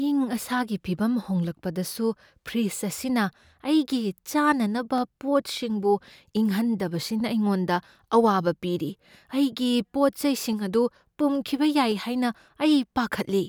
ꯑꯏꯪ ꯑꯁꯥꯒꯤ ꯐꯤꯚꯝ ꯍꯣꯡꯗꯣꯛꯂꯕꯁꯨ ꯐ꯭ꯔꯤꯗꯖ ꯑꯁꯤꯅ ꯑꯩꯒꯤ ꯆꯥꯅꯅꯕ ꯄꯣꯠꯁꯤꯡꯕꯨ ꯏꯪꯍꯟꯗꯕꯁꯤꯅ ꯑꯩꯉꯣꯟꯗ ꯑꯋꯥꯕ ꯄꯤꯔꯤ, ꯑꯩꯒꯤ ꯄꯣꯠ ꯆꯩꯁꯤꯡ ꯑꯗꯨ ꯄꯨꯝꯈꯤꯕ ꯌꯥꯏ ꯍꯥꯏꯅ ꯑꯩ ꯄꯥꯈꯠꯂꯤ꯫